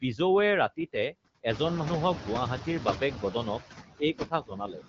পিজৌৱে ৰাতিতে এজন মানুহক গুৱাহাটীৰ বাপেক বদনক এই কথা জনালে